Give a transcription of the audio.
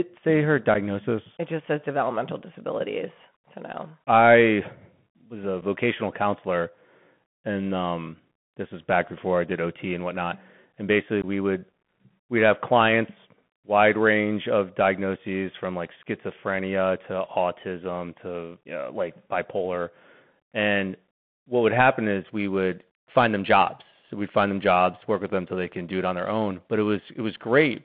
it say her diagnosis? It just says developmental disabilities. So, no. I was a vocational counselor, and um, this was back before I did OT and whatnot and basically we would we'd have clients wide range of diagnoses from like schizophrenia to autism to you know, like bipolar and what would happen is we would find them jobs so we'd find them jobs work with them till they can do it on their own but it was it was great